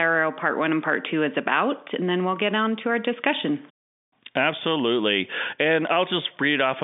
Arrow Part 1 and Part 2 is about, and then we'll get on to our discussion. Absolutely. And I'll just read it off